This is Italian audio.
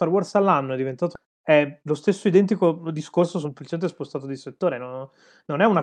Wars all'anno è diventato È lo stesso identico discorso semplicemente spostato di settore. Non, non è una